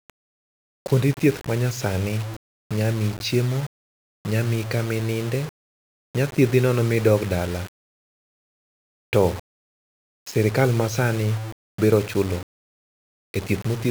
Kuonde thieth manyasani nya miyi chiemo, nya miyi kama ininde, nya thiedhi nono ma idog dala, to sirikal masani biro chulo e thieth ma othiedhi